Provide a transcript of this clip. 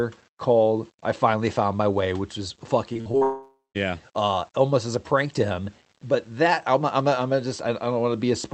called I Finally Found My Way, which was fucking horrible. Yeah. Uh, almost as a prank to him. But that, I'm, I'm, I'm gonna just, I, don't want to be a